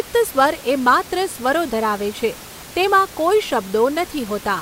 ચિત્તસ્વર એ માત્ર સ્વરો ધરાવે છે, તેમાં કોઈ શબ્દો નથી હોતા.